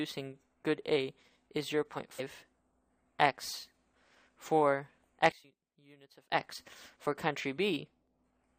producing good A is 0.5x for x units of x. For country B,